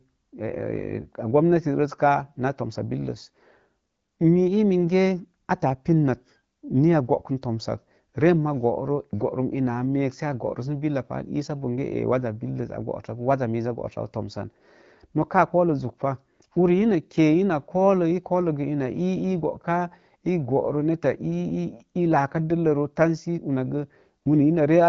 a gwamnati ves kaa naa tomsa billas, me n ii menge atta a pinnam ni a gookun tomsak, rem a goro, goreem ina meek sə a goron sə a goro sə billa pal ee sa bonge ee waza billos, waza miz a goro sapu tomsan, nok kaa kollo zuk pah, uri ina kee ina kollo, eé kolloe gə ina iree ee ii bookan, ǐ goro gə netta ii, e ii laka delloroo una go, uri ina ree